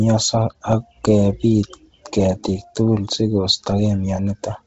ok kebit ketik tugul sigostogei mioniton